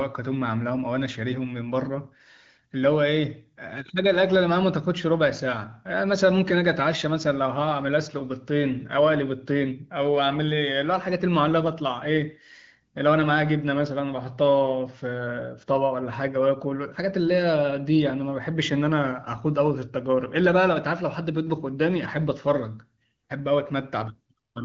كانت امي عاملاهم او انا شاريهم من بره اللي هو ايه الحاجه الاكله اللي معايا ما تاخدش ربع ساعه آه، مثلا ممكن اجي اتعشى مثلا لو هعمل اسلق بيضتين او اقلي بيضتين او اعمل لي اللي هو الحاجات المعلبه اطلع ايه لو انا معايا جبنه مثلا بحطها في في طبق ولا حاجه واكل الحاجات اللي هي دي يعني ما بحبش ان انا اخوض قوي في التجارب الا بقى لو انت عارف لو حد بيطبخ قدامي احب اتفرج احب قوي اتمتع بال-